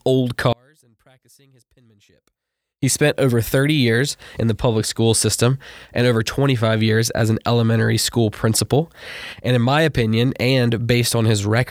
old cars, and practicing his penmanship. He spent over 30 years in the public school system and over 25 years as an elementary school principal. And in my opinion, and based on his record,